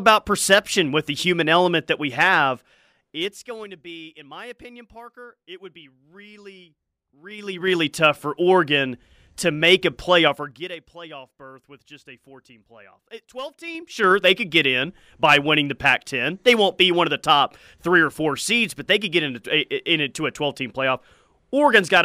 about perception with the human element that we have. It's going to be, in my opinion, Parker, it would be really, really, really tough for Oregon to make a playoff or get a playoff berth with just a four team playoff. 12 team, sure, they could get in by winning the Pac 10. They won't be one of the top three or four seeds, but they could get into, into a 12 team playoff. Oregon's got